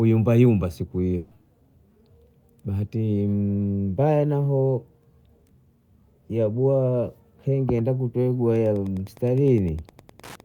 uyumba Yumba siku hiyo bahati mba- aa- ya naho yagwaa kenge nenda kutegwa ya mstarini